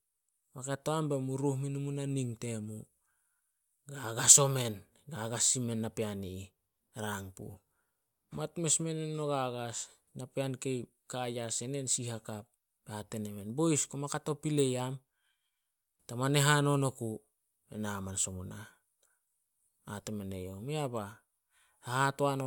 Ma kato am bemu ruh mu na ning temu." Gagas omen, gagas sin men napean i ih rang puh. Mat mes gagas. Napean kei ka ai yas enen si hakap. Hate nemen, "Boys, koma kato pilei am, ta mane hanon oku." Men na manas omu nah, hate men eyouh. "Mei a bah, hahatoan